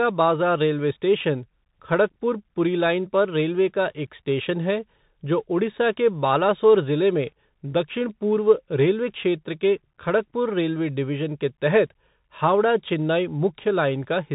बाजार railway station, Kharagpur Puri line पर railway का एक स्टेशन है, जो उड़ीसा के बालासोर ज़िले में दक्षिण पूर्व रेलवे क्षेत्र के खड़गपुर रेलवे डिविजन के तहत हावड़ा चेन्नई मुख्य लाइन का